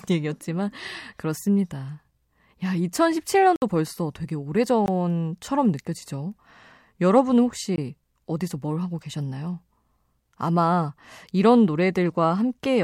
얘기였지만, 그렇습니다. 야, 2017년도 벌써 되게 오래전처럼 느껴지죠? 여러분은 혹시 어디서 뭘 하고 계셨나요? 아마 이런 노래들과 함께였을